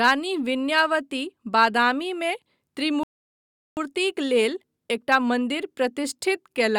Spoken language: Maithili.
रानी विनयावती बादामीमे त्रिमूर्तिक लेल एकटा मन्दिर प्रतिष्ठित